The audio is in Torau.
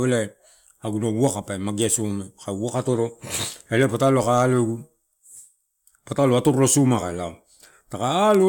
elai aguna uwaka pe magea soma. Kai uwaka atoro elai ia patalo kai alodiaegu, patalo atorola soma kai alo taka alo